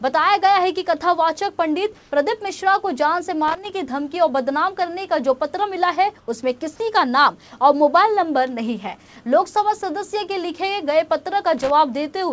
बताया गया है कि कथावाचक पंडित प्रदीप मिश्रा को जान से मारने की धमकी और बदनाम करने का जो पत्र मिला है उसमें किसी का नाम और मोबाइल नंबर नहीं है लोकसभा सदस्य के लिखे गए पत्र का जवाब देते हुए